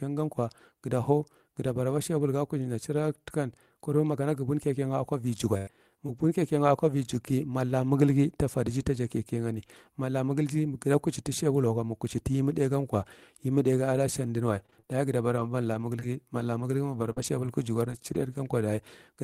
gan ko ga ta barab shabul ga kuchina da keke angan kur makana gu bun keke ngha ako ivi jufa, ma bun ke kega ako ivi julkguh malla midgleghi ta perdiji ta keke gani, malla milgre ghi guta kuchi tishabul wako ma muchi ti yemi thāgth ko yemi thāgth ada shan dibwa daye gata baraba mall migle ghi malla migleghi ma gu baraba shabul ko gu jugarni cirit gam ko daye